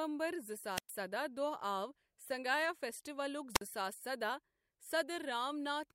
نومبر زٕ ساس سداہ دوہ آو سنگایہ فیسٹولُک زٕ ساس سداہ صدر رام ناتھ